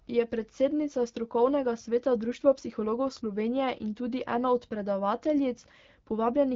Je predsednica strokovnega sveta Društva psihologov Slovenije in tudi ena od predavateljic, povabljenih